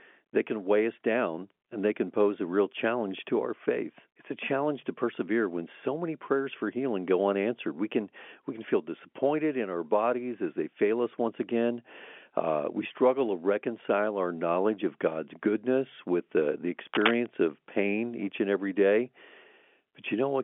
They can weigh us down and they can pose a real challenge to our faith. It's a challenge to persevere when so many prayers for healing go unanswered. We can we can feel disappointed in our bodies as they fail us once again. Uh, we struggle to reconcile our knowledge of God's goodness with uh, the experience of pain each and every day. But you know what,